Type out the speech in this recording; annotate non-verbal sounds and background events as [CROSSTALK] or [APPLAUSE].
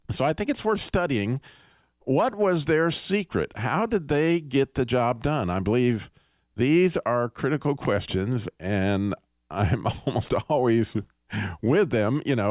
So I think it's worth studying. What was their secret? How did they get the job done? I believe these are critical questions, and I'm [LAUGHS] almost always with them, you know,